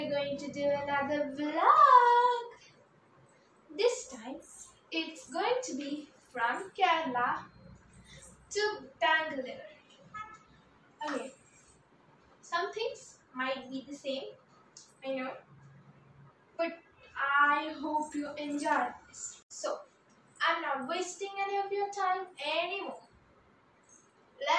are going to do another vlog. This time, it's going to be from Kerala to Bangalore. Okay, be the same i know but i hope you enjoy this so i'm not wasting any of your time anymore